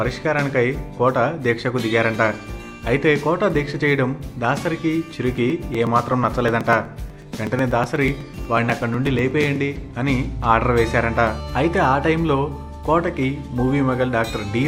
పరిష్కారానికై కోట దీక్షకు దిగారంట అయితే కోట దీక్ష చేయడం దాసరికి చిరుకి ఏమాత్రం నచ్చలేదంట వెంటనే దాసరి వాడిని అక్కడి నుండి లేపేయండి అని ఆర్డర్ వేశారంట అయితే ఆ టైంలో కోటకి మూవీ మగల్ డాక్టర్ డి